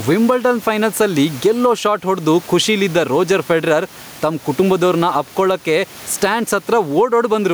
Wimbledon ಫೈನಲ್ಸಲ್ಲಿ ಗೆಲ್ಲೋ shot ಹೊಡ್ದು ಖುಷೀಲಿದ್ದ ರೋಜರ್ ಫೆಡರರ್ ತಮ್ ಕುಟುಂಬದೋರ್ನ ಅಪ್ಪ್ಕೊಳಕ್ಕೆ ಸ್ಟ್ಯಾಂಡ್ಸ್ ಹತ್ರ ಓಡೋಡ್ಬಂದ್ರು.